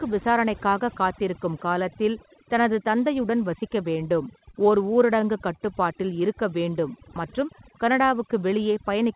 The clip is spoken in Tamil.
விசாரணைக்காகக் காத்திருக்கும் காலத்தில் தனது தந்தையுடன் வசிக்க வேண்டும், ஓர் ஊரடங்குக் கட்டுப்பாட்டில் இருக்க வேண்டும் மற்றும் கனடாவுக்கு வெளியே பயணிக்க